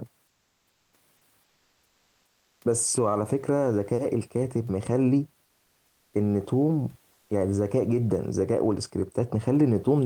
بس وعلى فكرة ذكاء الكاتب مخلي إن توم يعني ذكاء جدا ذكاء والسكريبتات مخلي إن توم